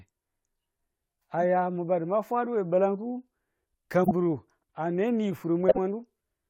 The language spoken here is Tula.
a ya mi badu ma fwadu a balangu kamburu a ne ni fur mwe mwe nu